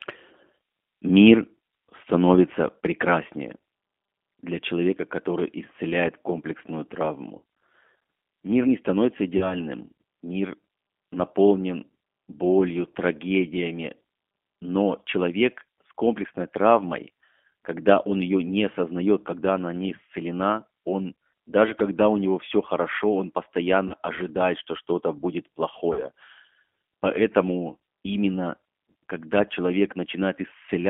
Мир становится прекраснее для человека, который исцеляет комплексную травму. Мир не становится идеальным. Мир наполнен болью, трагедиями. Но человек с комплексной травмой, когда он ее не осознает, когда она не исцелена, он даже когда у него все хорошо, он постоянно ожидает, что что-то будет плохое. Поэтому именно когда человек начинает исцеляться,